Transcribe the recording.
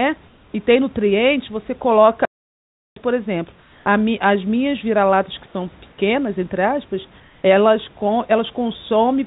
né? E tem nutriente, você coloca por exemplo, a mi- as minhas vira-latas que são pequenas, entre aspas, elas, com, elas consomem